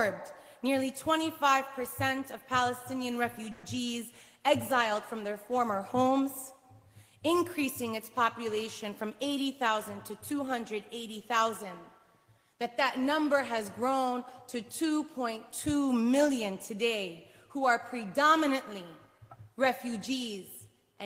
nearly 25% of Palestinian refugees exiled from their former homes, increasing its population from 80,000 to 280,000, that that number has grown to 2.2 million today, who are predominantly refugees